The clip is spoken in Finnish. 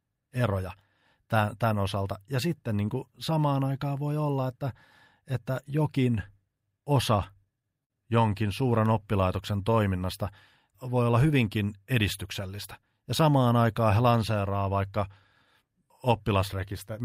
eroja tämän, tämän osalta. Ja sitten niin kuin samaan aikaan voi olla, että, että jokin – osa jonkin suuren oppilaitoksen toiminnasta voi olla hyvinkin edistyksellistä. Ja samaan aikaan he lanseeraa vaikka oppilasrekistä,